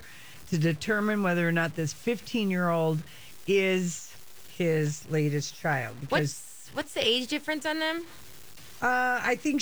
to determine whether or not this 15 year old is his latest child. Because what's, what's the age difference on them? Uh, I think